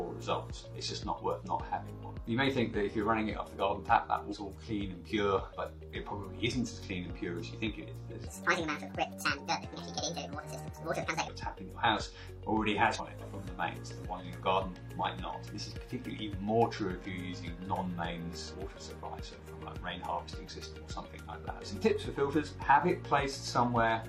results. It's just not worth not having one. You may think that if you're running it off the garden tap, that is all clean and pure, but it probably isn't as clean and pure as you think it is. There's a surprising amount of grit, sand, and dirt that can actually get into water systems. The water that comes out your tap in your house already has on it from the mains. The one in your garden might not. This is particularly even more true if you're using non-mains water supply, so from a rain harvesting system or something like that. Some tips for filters, have it placed somewhere